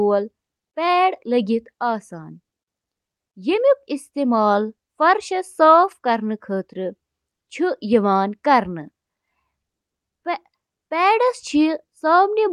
پلو